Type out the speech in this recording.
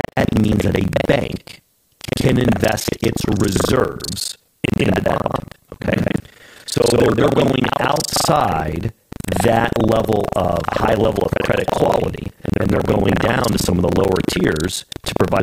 that means that a bank can invest its reserves into that bond. Okay. Mm-hmm. So they're going outside that level of high level of credit quality and they're going down to some of the lower tiers to provide